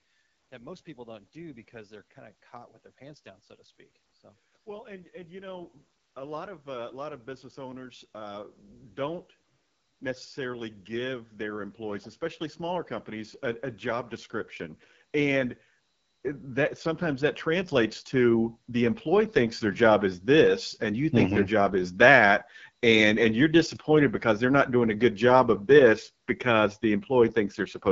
that most people don't do because they're kind of caught with their pants down so to speak so well and and you know a lot of uh, a lot of business owners uh, don't necessarily give their employees especially smaller companies a, a job description and Eh, that sometimes that translates to the employee thinks their job is this and you think mm-hmm. their job is that and and you're disappointed because they're not doing a good job of this because the employee thinks they're supposed